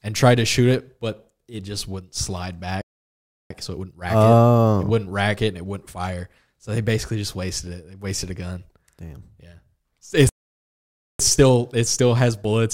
and tried to shoot it, but it just wouldn't slide back, so it wouldn't rack oh. it. It oh. wouldn't rack it, and it wouldn't fire. So they basically just wasted it. They wasted a gun. Damn. Yeah. It's still it still has bullets